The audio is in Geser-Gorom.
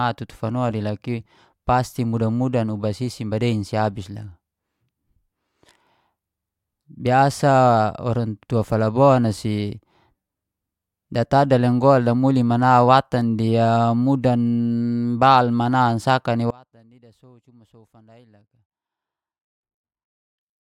tutu fano pasti mudan-mudan di sisi nabadein si ababis lo. Biasa orang tua falabon dasi data dalenga gol damuli mana watan di a mudan, bal mana, saka ni watan ni dasow fands wa iloka.